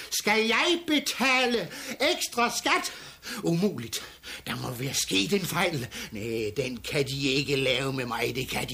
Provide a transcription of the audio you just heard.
Skal jeg betale ekstra skat? Umuligt. Der må være sket en fejl. Nej, den kan de ikke lave med mig. Det kan de